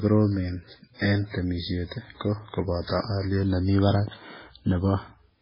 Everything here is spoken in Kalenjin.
chekoromen en temisiet ko kobataa aliet nemii Barak nebo